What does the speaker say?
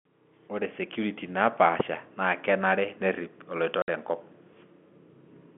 Ore security naapasha naa kenarikino nerip oloitore enkop.